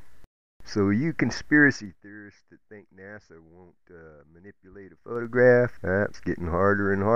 So you conspiracy theorists that think NASA won't uh, manipulate a photograph, thats it's getting harder and